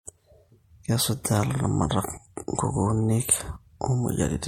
Kesujaa ilaramatak nkukunik omoyiaritin